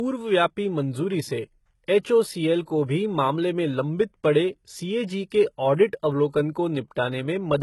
पूर्वव्यापी मंज़ूरी से एचओसीएल को भी मामले में लंबित पड़े सीएजी के ऑडिट अवलोकन को निपटाने में